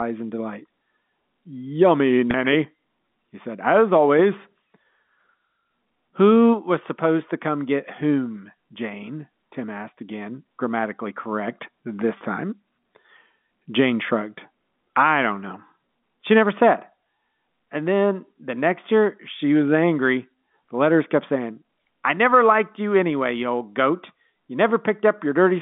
eyes in delight. Yummy, Nanny, he said, as always. Who was supposed to come get whom, Jane? Tim asked again, grammatically correct this time. Jane shrugged. I don't know. She never said. And then the next year, she was angry. The letters kept saying, I never liked you anyway, you old goat. You never picked up your dirty